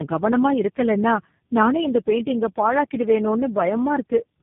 கவனமா இருக்கலனா, நானே இந்த பெயிண்டிங்க பாழாக்கிடுவேனோன்னு பயமா இருக்கு.